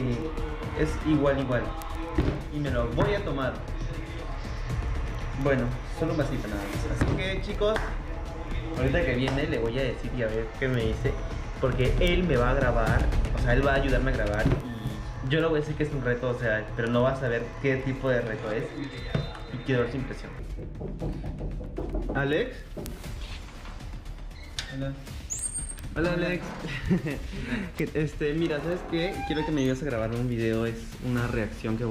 es igual, igual. Y me lo voy a tomar. Bueno, solo un vasito nada más. Así que chicos, ahorita que viene le voy a decir y a ver qué me dice, porque él me va a grabar, o sea, él va a ayudarme a grabar y yo le voy a decir que es un reto, o sea, pero no va a saber qué tipo de reto es. Y quiero ver su impresión. Alex. Hola. Hola, Alex. este, mira, ¿sabes qué? Quiero que me ayudes a grabar un video, es una reacción que